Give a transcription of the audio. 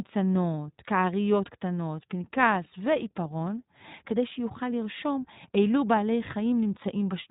צנצנות, כעריות קטנות, פנקס ועיפרון, כדי שיוכל לרשום אילו בעלי חיים נמצאים